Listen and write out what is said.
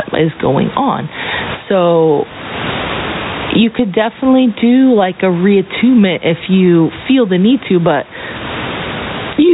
is going on. So you could definitely do like a reattunement if you feel the need to, but you